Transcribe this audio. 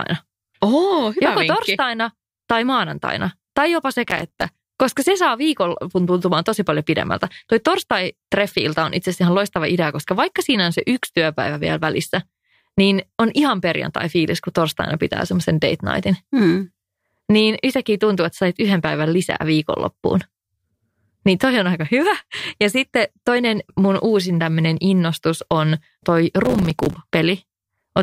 Oho, hyvä Joko vinkki. torstaina tai maanantaina. Tai jopa sekä että. Koska se saa viikonlopun tuntumaan tosi paljon pidemmältä. Toi torstai treffiilta on itse asiassa ihan loistava idea, koska vaikka siinä on se yksi työpäivä vielä välissä, niin on ihan perjantai-fiilis, kun torstaina pitää semmoisen date nightin. Hmm. Niin yhtäkkiä tuntuu, että sait yhden päivän lisää viikonloppuun. Niin toi on aika hyvä. Ja sitten toinen mun uusin tämmöinen innostus on toi rummikub-peli,